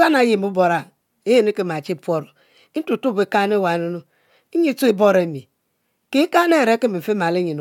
ayi mbubora yi mriki ma ehi puoro ntuob tuob e'kanu wa nyi tue e bore mu ki e kanu a're ki mfe molo nyin